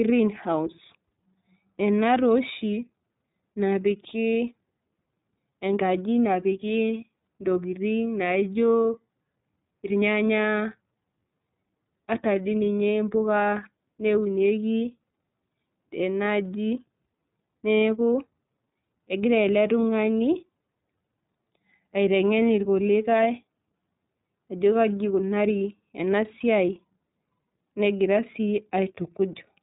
greenhouse. Ena taa oshi napiki ,enkaji napiki ntokiting naijo irnyanya neunieki siininche impuka neeku egira ele tungani aitengen irkulikae ajo kaji eikunari ena siai negira sii aitukuj.